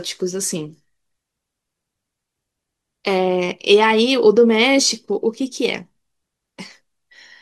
assim. É, e aí, o do México, o que que é?